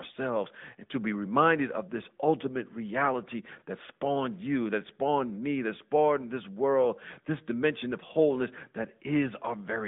ourselves, and to be reminded of this ultimate reality that spawned you, that spawned me, that spawned this world, this dimension of wholeness that is our very